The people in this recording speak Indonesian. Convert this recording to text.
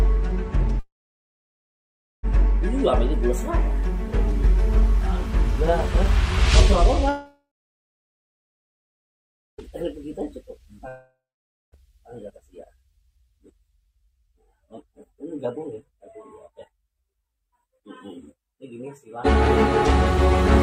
ini dua serang nah, nah kalau orang teknik kita cukup tangan tangan di atas ya ini gabung ya gabung ya ini gini silahkan